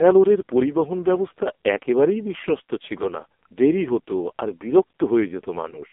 ব্যাঙ্গালোরের পরিবহন ব্যবস্থা একেবারেই বিশ্বস্ত ছিল না, দেরী হত আর বিরক্ত হয়ে যেত মানুষ।